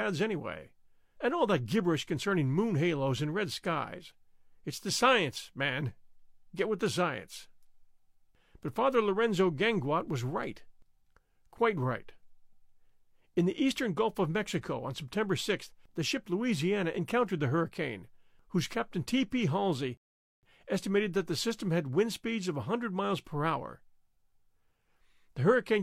paths anyway? and all that gibberish concerning moon halos and red skies. It's the science, man. Get with the science. But Father Lorenzo Gangoite was right. Quite right. In the eastern Gulf of Mexico on September 6th, the ship Louisiana encountered the hurricane, whose captain T.P. Halsey estimated that the system had wind speeds of 100 miles per hour. The hurricane